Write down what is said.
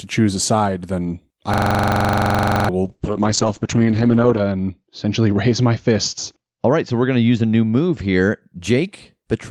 to choose a side, then I've will put myself between him and Oda and essentially raise my fists. All right, so we're going to use a new move here. Jake, betray